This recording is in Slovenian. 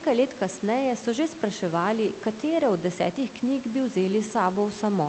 Nekaj let kasneje so že spraševali, katere od desetih knjig bi vzeli s sabo v